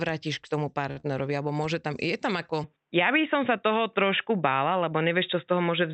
nevrátiš k tomu partnerovi, alebo môže tam, je tam ako, ja by som sa toho trošku bála, lebo nevieš, čo z toho môže vzniknúť,